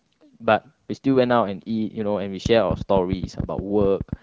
but we still went out and eat you know and we share our stories is about work